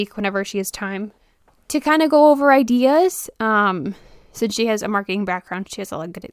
week whenever she has time to kind of go over ideas. Um, since she has a marketing background, she has a lot of good,